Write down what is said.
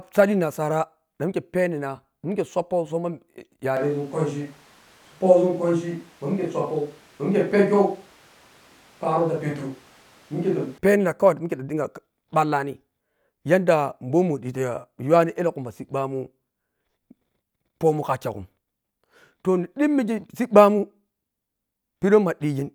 saghe nasara dhank mikhe penia ma mikhe suppo summoh yaresunkwanchi phodun ma mikhe ta penina kawai dhan mikhe dinga bwallani yanda bwomi mundhe ta yhiwani penna ellenkhu ma siɓɓmunphomun khakyguhm to nhi dhemmigi dhigin